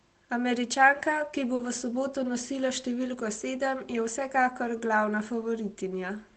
Američanka, ki bo v soboto nosila številko sedem, je vsekakor glavna favoritinja.